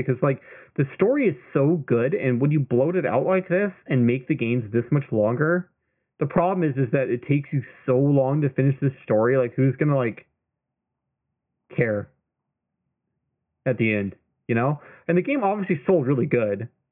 because like the story is so good, and when you bloat it out like this and make the games this much longer, the problem is is that it takes you so long to finish this story. Like, who's gonna like care at the end? You know, and the game obviously sold really good